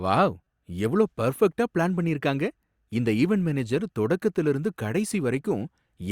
Wow! எவ்ளோ பர்ஃபெக்ட்டா plan பண்ணி இருக்காங்க! இந்த ஈவென்ட் மேனேஜர் தொடக்கத்துல இருந்து கடைசி வரைக்கும்